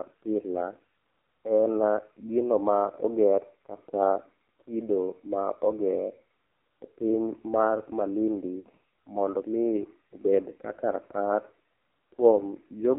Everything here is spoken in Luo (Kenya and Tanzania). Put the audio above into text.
Pillar en gino ma oger kata kido ma oger e piny mar Malindi mondo mi obed kaka rapar kuom jogo